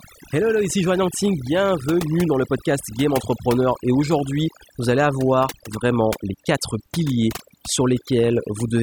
Hello, hello, ici Johan Anting, bienvenue dans le podcast Game Entrepreneur et aujourd'hui vous allez avoir vraiment les quatre piliers sur lesquels vous devez